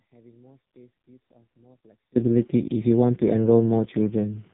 flexibility if we want to enrol more children